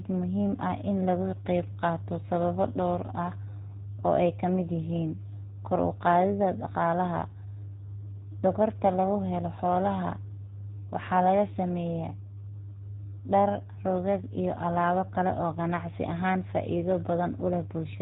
weyn ee magaalada, isagoo si xirfad leh u hayey xadhkaha tayo la’aanta ah ee ka samaysan, kaas oo uu u qaaday sida uu ugu qalbi fiican yahay in uu ilaaliyo qaabka naxariis leh ee uu u hayo, mar walba oo ay weydiisto qof ka mid ah dadka soo dhaweeyay suuqa ayaa uu si cad uga jawaabay in uu ku faraxsan yahay in uu muujiyo sida ay u qurux badan tahay tayada la’aanta